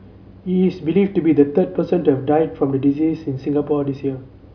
he is believed to be the third person to have died from the disease in Singapore this year